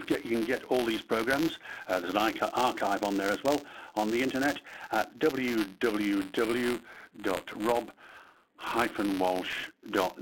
forget you can get all these programs. Uh, there's an archive on there as well on the internet at www.rob-walsh.net.